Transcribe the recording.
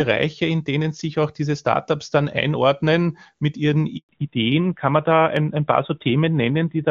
Bereiche, in denen sich auch diese Startups dann einordnen mit ihren I Ideen? Kann man da ein, ein paar so Themen nennen, die da